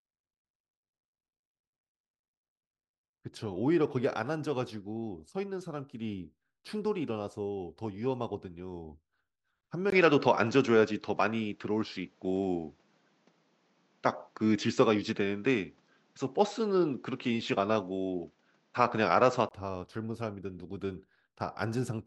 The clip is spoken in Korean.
그쵸. 오히려 거기 안 앉아가지고 서 있는 사람끼리 충돌이 일어나서 더 위험하거든요. 한 명이라도 더 앉아줘야지 더 많이 들어올 수 있고. 딱 그 질서가 유지되는데 그래서 버스는 그렇게 인식 안 하고 다 그냥 알아서 다 젊은 사람이든 누구든 다 앉은